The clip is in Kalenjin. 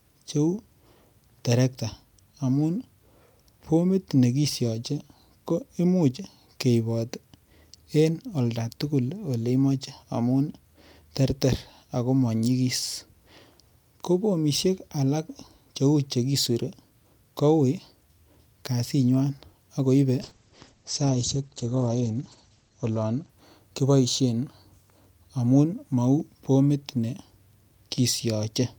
cheu terekta amun bomit nekishjei ko imuch keibot en olda tugul ale imoche amun terter ako manyikis ko bomishek alak cheu chekisir koui kasing'wai akoibe saishek chekoen olon koboishen amu mau bomit nekishioje